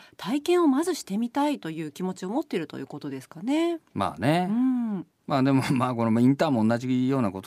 体験をまずしてみたいという気持ちを持っているということですかね。まあね、うんまあでもまあこのインターンも同じようなこと